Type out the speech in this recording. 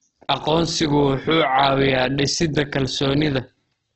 Aqoonsigu wuxuu caawiyaa dhisidda kalsoonida.